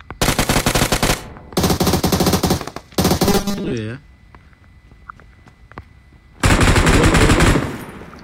oluyor ya?